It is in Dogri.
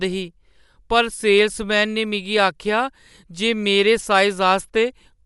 ही पर सेलसमैन ने मिगी आखेआ जे मेरे साइज आस्तै